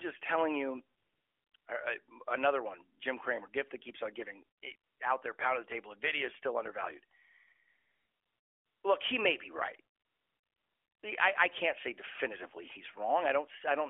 just telling you. Uh, uh, another one, Jim Cramer, gift that keeps on giving eh, out there, pound of the table. Nvidia is still undervalued look, he may be right. I, I can't say definitively he's wrong. I don't, I don't